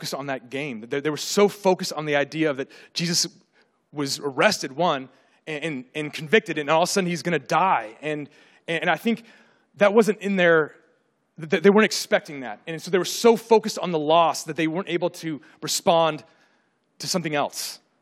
on that game. They, they were so focused on the idea that Jesus was arrested, one, and, and, and convicted, and all of a sudden he's going to die. And, and I think that wasn't in their they weren't expecting that. And so they were so focused on the loss that they weren't able to respond to something else,